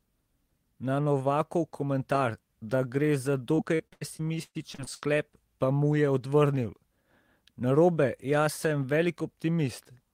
Na Novakov komentar, da gre za dokaj pesimističen sklep, pa mu je odvrnil: "Narobe, jaz sem velik optimist.